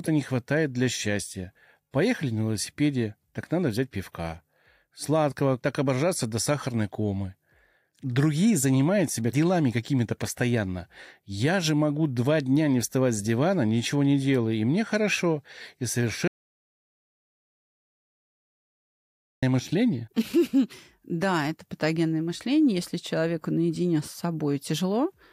не хватает для счастья. Поехали на велосипеде, так надо взять пивка. Сладкого, так обожаться до сахарной комы. Другие занимают себя делами какими-то постоянно. Я же могу два дня не вставать с дивана, ничего не делая, и мне хорошо. И совершенно мышление? Да, это патогенное мышление. Если человеку наедине с собой тяжело,